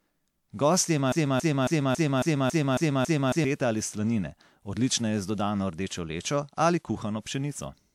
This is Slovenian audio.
Gostje imajo pancete ali slanine, odlična je z dodano rdečo lečo ali kuhano pšenico.